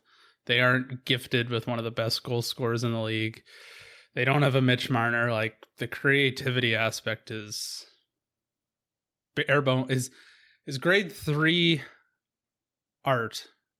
They aren't gifted with one of the best goal scorers in the league. They don't have a Mitch Marner. Like the creativity aspect is airbone is is grade three art.